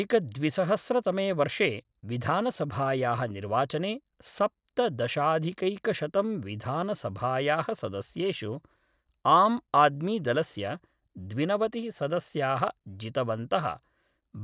द्वाविंशत्यधिकद्विसहस्रतमे वर्षे विधानसभायाः निर्वाचने सप्तदशाधिकैकशतं विधानसभायाः सदस्येषु, आम् आद्मीदलस्य द्विनवतिः सदस्याः जितवन्तः,